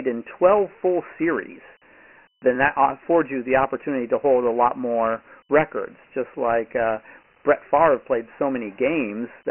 in 12 full series, then that uh, affords you the opportunity to hold a lot more records, just like uh, Brett Favre played so many games